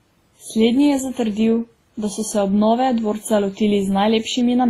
Slednji je zatrdil, da so se obnove dvorca lotili z najlepšimi